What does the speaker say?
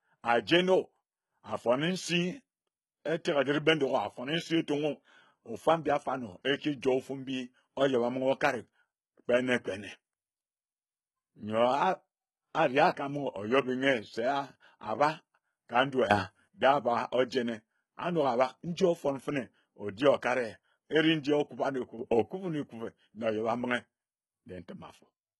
ajeno afone nsi etek ejiri Bendeghe afone nsi Etungo ofam mbi afarnor eki joer ofombi ojebambinghe okare kpe ne kpe ne nyoer areha ka mbinghe oyor binghe se-ah aba ka nju eya de aba ojene anok abak njie ofon fene oje okare ere nji okuban ne ekubi okubibin ekubi na ojebambinghe je ntima afor